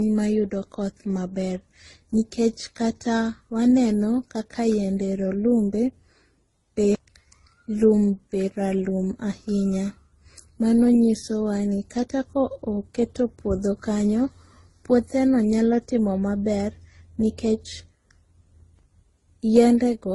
mayudo koth maber, nikech kata waneno kaka yiende rolumbe, be lum be ralum ahinya, mano nyisowa ni kata ka oketo puotho kanyo, puotheno nyalo timo maber nikech yiendego